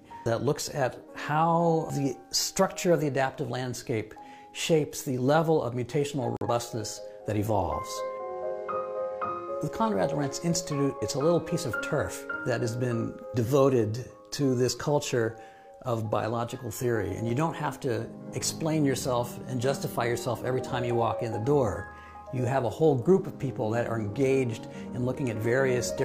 that looks at how the structure of the adaptive landscape shapes the level of mutational robustness that evolves. The Konrad Lorenz Institute, it's a little piece of turf that has been devoted to this culture of biological theory, and you don't have to explain yourself and justify yourself every time you walk in the door. You have a whole group of people that are engaged in looking at various